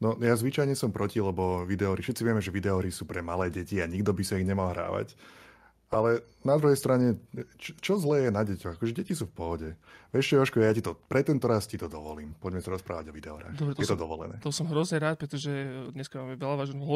No ja zvyčajne som proti, lebo videohry, všetci vieme, že videohry sú pre malé deti a nikto by sa ich nemal hrávať. Ale na druhej strane, čo, čo zlé je na deťoch? Akože deti sú v pohode. Vieš čo, Jožko, ja ti to pre tento raz ti to dovolím. Poďme sa rozprávať o videohrách. Dobre, to je som, to dovolené. To som hrozne rád, pretože dneska máme veľa váženú